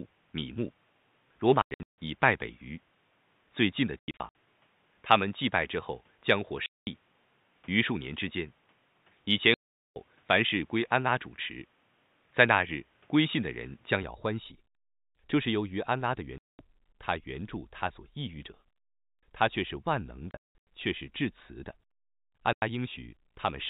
米木。罗马人以败北于最近的地方。他们祭拜之后，将获胜利。于数年之间，以前后，凡事归安拉主持。在那日，归信的人将要欢喜。这是由于安拉的援他援助他所抑郁者。他却是万能的，却是至慈的。安拉应许。他们